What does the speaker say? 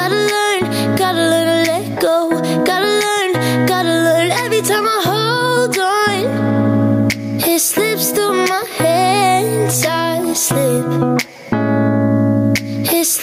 gotta learn, gotta learn to let go Gotta learn, gotta learn Every time I hold on It slips through my hands I slip It